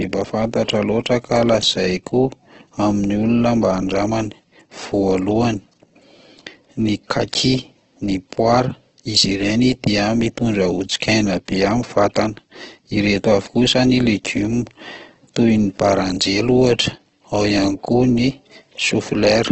mpafantatra loatra ka lazaiko amin'ny olona mba handramany: voalohany, ny kaki, ny poara, izy ireny dia mitondra otrikaina be amin'ny vatana; ireto avy kosa ny legioma: toy ny baranjely ohatra, ao ihany koa ny choux fleur.